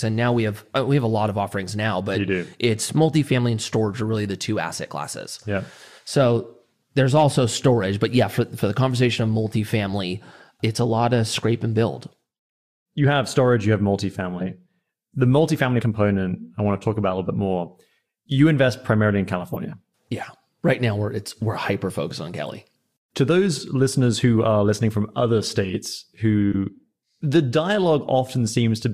and now we have uh, we have a lot of offerings now, but it's multifamily and storage are really the two asset classes. Yeah. So there's also storage, but yeah, for for the conversation of multifamily, it's a lot of scrape and build. You have storage, you have multifamily. The multifamily component I want to talk about a little bit more. You invest primarily in California. Yeah. Right now we're it's we're hyper focused on Cali. To those listeners who are listening from other states who the dialogue often seems to